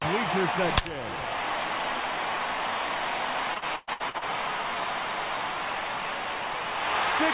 intersection.